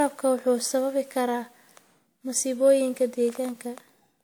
Waraabku wuxuu sababi karaa masiibooyinka deegaanka.